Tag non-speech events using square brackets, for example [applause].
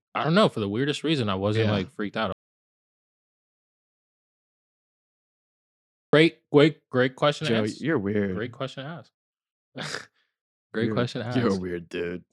I don't know. For the weirdest reason, I wasn't yeah. like freaked out. I Great, great, great question. Joe, you're weird. Great question to ask. [laughs] great you're, question to ask. You're weird dude.